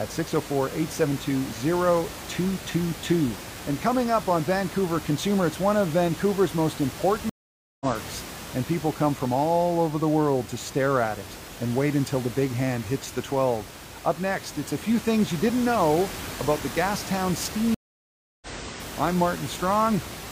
at 604 872 0222. And coming up on Vancouver Consumer, it's one of Vancouver's most important landmarks, and people come from all over the world to stare at it and wait until the big hand hits the 12. Up next, it's a few things you didn't know about the Gastown Steam I'm Martin Strong,